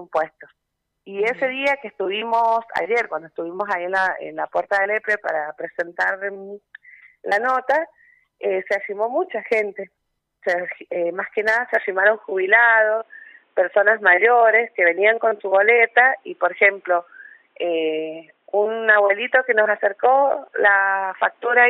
impuestos. Y ese día que estuvimos, ayer, cuando estuvimos ahí en la, en la puerta del EPRE e para presentar la nota, eh, se asimó mucha gente. Eh, más que nada se arrimaron jubilados, personas mayores que venían con su boleta y, por ejemplo, eh, un abuelito que nos acercó la factura